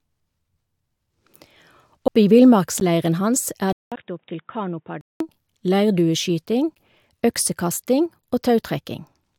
Oppe i villmarksleiren hans er det lagt opp til kanopadling, leirdueskyting, øksekasting og tautrekking.